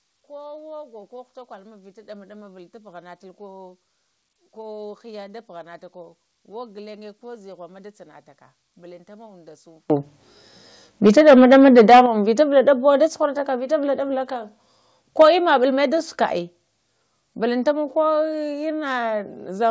kowo ogo, ko ghatakolo ma vita ɗamaɗama vulə tupuvoɗatal ko hiyə da pugha nata kwo, ogo ghulanyə ko zivo ma da tsənətaka balantanəma onduŋn sunfa, vita ɗama-ɗama dda muŋ vita valaɗaɓuwo da cuhurataka, vita valaɗavala kam ko imma ɓulma da suka əɓ balantanama ko ina